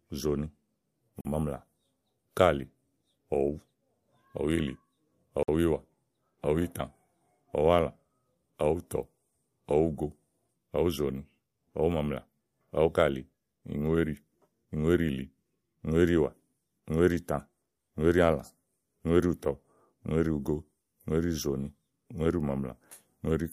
ùzòòni, ùmaamlà, úkàli, ɔ̀wú, ɔ̀wúìli, ɔ̀wúìwà, ɔ̀wúìtã, ɔ̀wúàlã, ɔ̀wúùtɔ, ɔ̀wúugo, ɔ̀wúùzòòni, ɔ̀wúùmaamlà, ɔ̀wúúkàli, ìŋúéɖì, ìŋúéɖììwà, ìŋúéɖììtã, ìŋúéɖìàlã, ìŋúéɖìùtɔ, ìŋúéɖìugo, íŋúéɖìùzòòni, ìŋúéɖìùmaamlà, ìŋúéɖìúkàli,